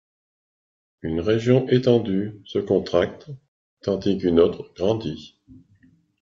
une région “étendue” se contracte tandis qu'une autre grandit.